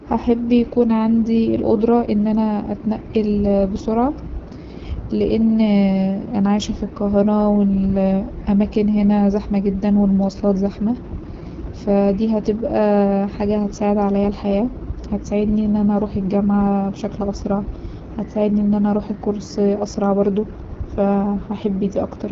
هحب يكون عندي القدرة ان انا اتنقل بسرعة لأن انا عايشة في القاهرة والاماكن هنا زحمه جدا والمواصلات زحمه فا دي هتبقى حاجة هتسهل عليا الحياة هتساعدني ان انا اروح الجامعة بشكل اسرع هتساعدني ان انا اروح الكورس اسرع برضه فا هحب دي اكتر